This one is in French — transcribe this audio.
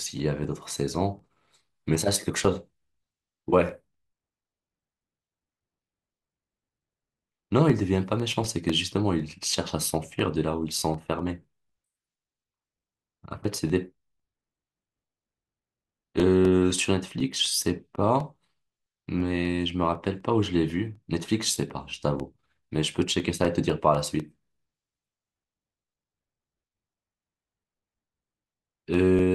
s'il y avait d'autres saisons. Mais ça, c'est quelque chose. Ouais. Non, il devient pas méchant, c'est que justement, il cherche à s'enfuir de là où ils sont enfermés. En fait, c'est des... Euh, sur Netflix, je sais pas, mais je me rappelle pas où je l'ai vu. Netflix, je sais pas, je t'avoue. Mais je peux checker ça et te dire par la suite. Euh,